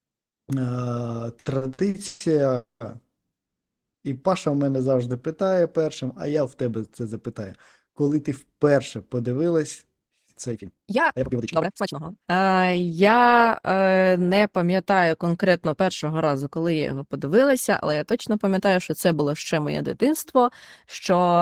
Е, традиція, і Паша в мене завжди питає першим, а я в тебе це запитаю. Коли ти вперше подивилась цей фільм? Я А я попів водички. Добре, смачного. Е, Я е, не пам'ятаю конкретно першого разу, коли я його подивилася, але я точно пам'ятаю, що це було ще моє дитинство, що